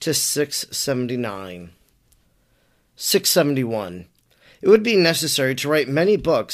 to 679. 671. It would be necessary to write many books